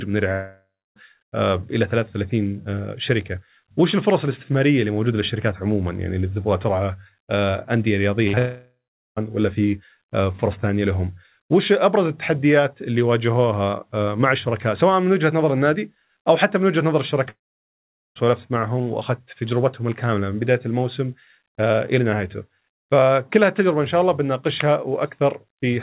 من الرعايات آه، الى 33 آه، شركه وش الفرص الاستثماريه اللي موجوده للشركات عموما يعني اللي تبغى ترعى انديه رياضيه ولا في فرص ثانيه لهم وش ابرز التحديات اللي واجهوها مع الشركاء سواء من وجهه نظر النادي او حتى من وجهه نظر الشركاء وسولفت معهم واخذت تجربتهم الكامله من بدايه الموسم الى نهايته فكلها تجربه ان شاء الله بنناقشها واكثر في